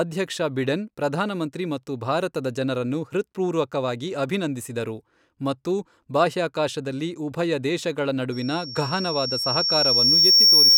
ಅಧ್ಯಕ್ಷ ಬಿಡೆನ್ ಪ್ರಧಾನಮಂತ್ರಿ ಮತ್ತು ಭಾರತದ ಜನರನ್ನು ಹೃತ್ಪೂರ್ವಕವಾಗಿ ಅಭಿನಂದಿಸಿದರು ಮತ್ತು ಬಾಹ್ಯಾಕಾಶದಲ್ಲಿ ಉಭಯ ದೇಶಗಳ ನಡುವಿನ ಘಹನವಾದ ಸಹಕಾರವನ್ನು ಎತ್ತಿ ತೋರಿಸಿದರು.